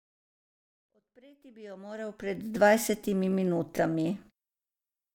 Odpreti bi jo moral pred dvajsetimi minutami.